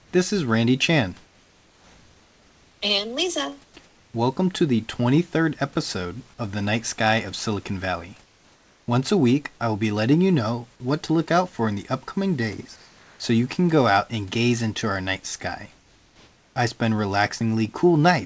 this is Randy Chan. And Lisa. Welcome to the 23rd episode of The Night Sky of Silicon Valley. Once a week, I will be letting you know what to look out for in the upcoming days so you can go out and gaze into our night sky. I spend relaxingly cool nights